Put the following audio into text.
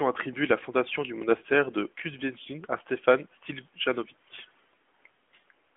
attribue la fondation du monastère de Kuveždin à Stefan Štiljanović.